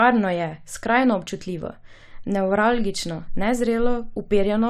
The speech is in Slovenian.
Nevarno je, skrajno občutljivo, nevralgično, nezrelo, uperjeno